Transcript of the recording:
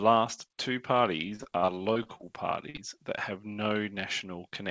last two parties are local parties that have no national